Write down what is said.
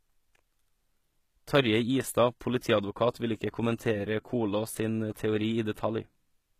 Tarjei Istad, politiadvokat, vil ikke kommentere Kolås sin teori i detalj.